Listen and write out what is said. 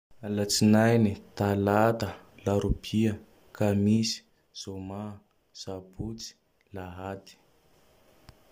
Alatsinainy, Talata, Larobia, Kamisy, Zoma, Sabotsy, Lahady.